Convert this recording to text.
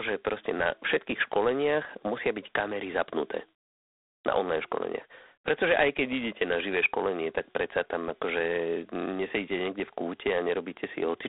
že proste na všetkých školeniach musia byť kamery zapnuté. Na online školeniach. Pretože aj keď idete na živé školenie, tak predsa tam akože nesedíte niekde v kúte a nerobíte si hocičo,